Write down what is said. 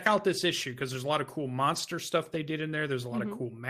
out this issue because there's a lot of cool monster stuff they did in there. There's a lot mm-hmm. of cool